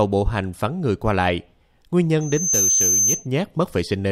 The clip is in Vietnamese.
bộ hành vắng người qua lại. Nguyên nhân đến từ sự nhếch nhác mất vệ sinh nơi